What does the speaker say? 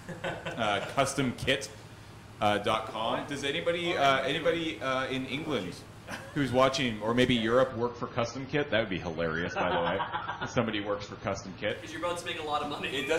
Uh, customkit.com. Uh, dot com. Does anybody uh, anybody uh, in England oh, who's watching, or maybe Europe, work for Custom Kit. That would be hilarious, by the way. if somebody works for Custom Kit. Because you're your boats make a lot of money. It